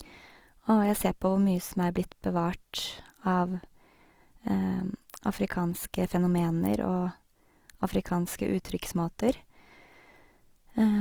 Og jeg ser på hvor mye som er blitt bevart av afrikanske fenomener og afrikanske uttrykksmåter,